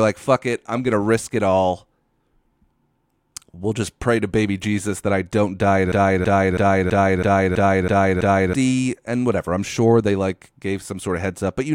like, "Fuck it, I'm going to risk it all." We'll just pray to baby Jesus that I don't die see and whatever. I'm sure they like gave some sort of heads up, but you